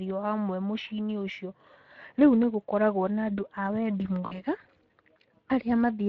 hamwe mũci-inĩ ũcio. Rĩu nĩgũkoragwo na andũ a wendi mwega, aría mathiaga